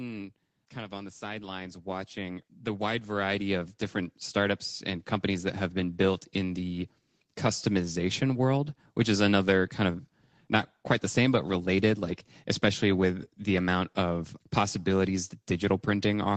been kind of on the sidelines watching the wide variety of different startups and companies that have been built in the customization world, which is another kind of not quite the same but related like especially with the amount of possibilities that digital printing